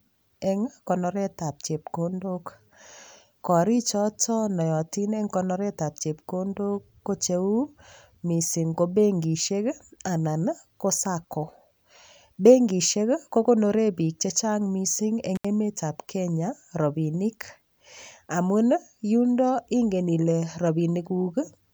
eng' konoretab chepkondok korichoto nototin eng' konoretab chepkondok ko cheu mising' ko bengishek anan ko sacco bengishek kokonoree biik chechang' mising' eng' emetab Kenya rapinik amun yundo ingen ile rapinikuk